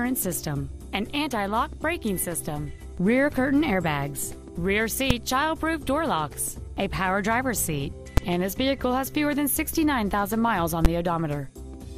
system, an anti-lock braking system, rear curtain airbags, rear seat child-proof door locks, a power driver's seat, and this vehicle has fewer than 69,000 miles on the odometer.